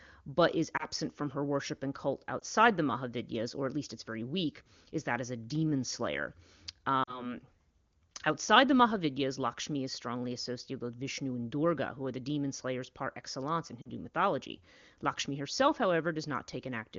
but is absent from her worship and cult outside the Mahavidyas, or at least it's very weak, is that as a demon slayer. Um, Outside the Mahavidyas, Lakshmi is strongly associated with Vishnu and Durga, who are the demon slayers par excellence in Hindu mythology. Lakshmi herself, however, does not take an active